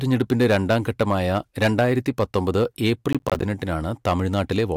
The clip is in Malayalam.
പൊതുതിരഞ്ഞെടുപ്പിന്റെ രണ്ടാംഘട്ടമായ രണ്ടായിരത്തി പത്തൊമ്പത് ഏപ്രിൽ പതിനെട്ടിനാണ് തമിഴ്നാട്ടിലെ